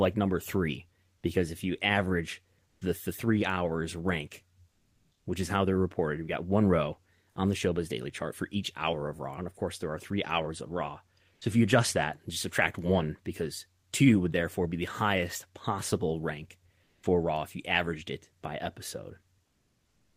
like number three, because if you average the, the three hours rank, which is how they're reported, we've got one row on the ShowBuzz Daily chart for each hour of Raw. And of course, there are three hours of Raw. So if you adjust that and just subtract one because Two would therefore be the highest possible rank for Raw if you averaged it by episode.